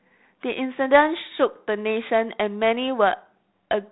the incident shook the nation and many were